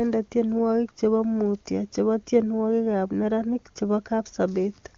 tyenwogik chebo mutyo chebo tyenwogikab neranik chebo kapsabet